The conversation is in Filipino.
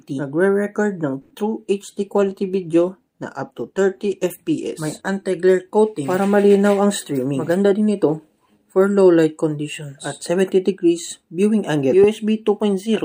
Nagre-record ng true HD quality video na up to 30 FPS. May anti-glare coating para malinaw ang streaming. Maganda din ito for low light conditions at 70 degrees viewing angle. USB 2.0